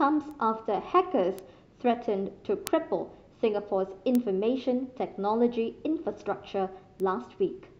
comes after hackers threatened to cripple Singapore's information technology infrastructure last week